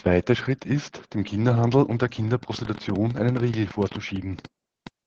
zweite Schritt ist, dem Kinderhandel und der Kinderprostitution einen Riegel vorzuschieben.